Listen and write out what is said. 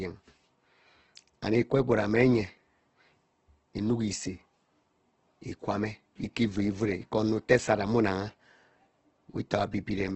eyen and ikwua egwet amenye inuk isee ikwame ike ivuu vume ike ono ute sara unaha we itoo abibire